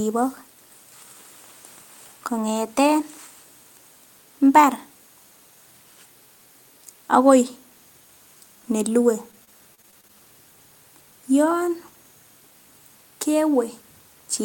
kongeten imbar agoi ne lue. Yon kewe